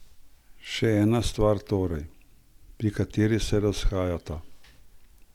Še ena stvar torej, pri kateri se razhajata...